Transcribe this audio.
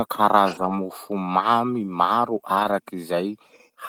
karaza mofo mamy maro araky zay